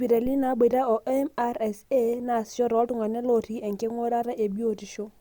isipitalini naboita o MRSA nasisho toltungna looti engurata ebiotisho,